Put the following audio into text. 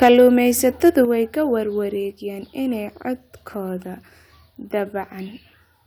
Kalluumaysatadu way ka warwareegayaan inay codkooda daabacaan.